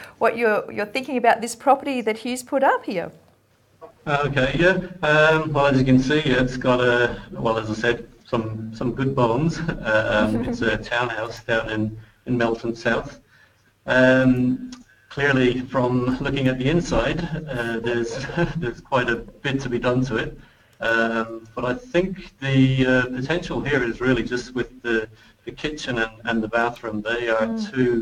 what you're you're thinking about this property that Hugh's put up here. Okay, yeah. Um, well, as you can see, it's got a well, as I said, some some good bones. Um, it's a townhouse down in in Melton South. Um, clearly from looking at the inside, uh, there's there's quite a bit to be done to it. Um, but I think the uh, potential here is really just with the, the kitchen and, and the bathroom. They are mm. two